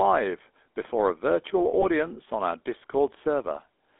live before a virtual audience on our Discord server.